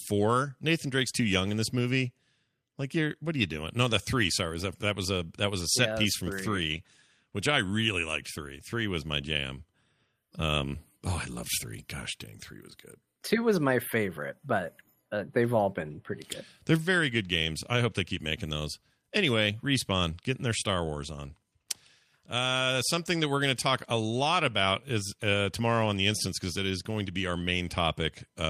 four. Nathan Drake's too young in this movie. Like you're what are you doing? No, the three. Sorry, was that, that was a that was a set yeah, piece from three. three. which I really liked. Three, three was my jam. Um, oh, I loved three. Gosh dang, three was good. Two was my favorite, but uh, they've all been pretty good. They're very good games. I hope they keep making those. Anyway, respawn getting their Star Wars on. Uh, something that we're going to talk a lot about is uh, tomorrow on the instance because it is going to be our main topic, uh,